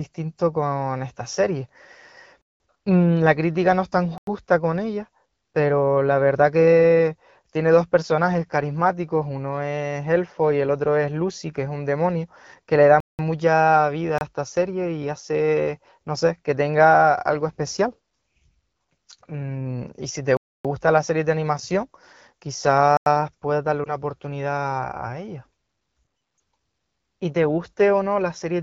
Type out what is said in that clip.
distinto con esta serie. Mm, la crítica no es tan justa con ella pero la verdad que tiene dos personajes carismáticos, uno es Elfo y el otro es Lucy, que es un demonio, que le da mucha vida a esta serie y hace, no sé, que tenga algo especial. Mm, y si te gusta la serie de animación, quizás puedas darle oportunidad a ella. Y te guste o no la serie